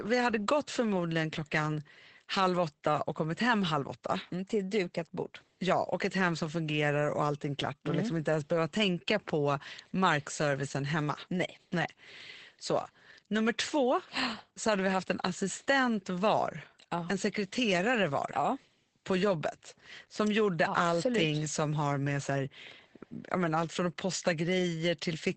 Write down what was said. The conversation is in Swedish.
vi hade gått förmodligen klockan halv åtta och kommit hem halv åtta. Mm, till dukat bord. Ja, och ett hem som fungerar och allting klart och mm. liksom inte ens behöva tänka på markservicen hemma. Nej. Nej. Så. Nummer två så hade vi haft en assistent var, ja. en sekreterare var. Ja på jobbet som gjorde ja, allting som har med så här, men, allt från att posta grejer till